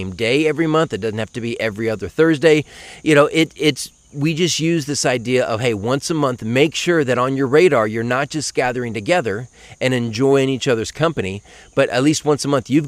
day every month. It doesn't have to be every other Thursday. You know, it it's we just use this idea of hey, once a month, make sure that on your radar you're not just gathering together and enjoying each other's company, but at least once a month you've